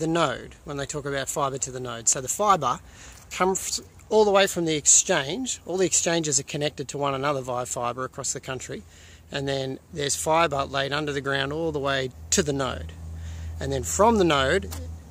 the node when they talk about fibre to the node. So the fibre comes all the way from the exchange. All the exchanges are connected to one another via fibre across the country and then there's fibre laid under the ground all the way to the node. And then from the node